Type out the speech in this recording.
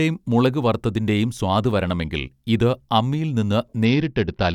മുളക് വറുത്തതിന്റേം സ്വാദ് വരണമെങ്കിൽ ഇത് അമ്മിയിൽ നിന്ന് നേരിട്ട് എടുത്താലെ